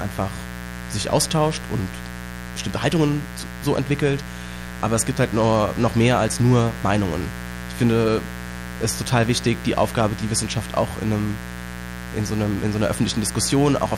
einfach sich austauscht und bestimmte Haltungen so entwickelt. Aber es gibt halt noch, noch mehr als nur Meinungen. Ich finde es total wichtig, die Aufgabe, die Wissenschaft auch in einem in so einem in so einer öffentlichen Diskussion auch auf